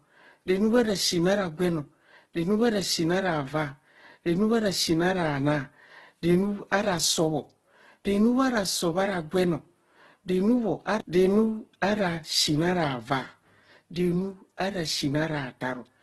renub ara siin ara vaa. renub ara siin ara tas. renu ara siin ara